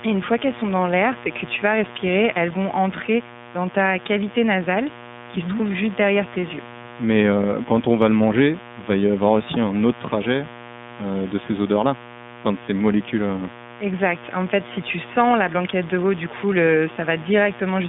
Et une fois qu'elles sont dans l'air, que tu vas respirer, elles vont entrer dans ta cavité nasale qui se mhm. trouve juste derrière tes yeux. Mais euh, quand on va le manger, va y avoir aussi un autre trajet de ces odeurs-là, enfin de ces molécules. Exact. En fait, si tu sens la blanquette de veau, du coup, ça va directement